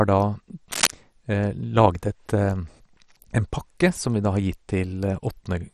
har da laget et en pakke som vi da har gitt til